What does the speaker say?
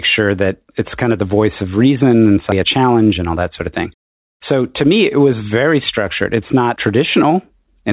sure that it's kind of the voice of reason and a challenge and all that sort of thing. So to me, it was very structured. It's not traditional in